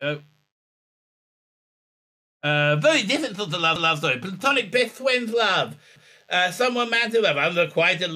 Oh. Uh, very different sorts of love story. Platonic best friends love. Uh, someone man to love. Unrequited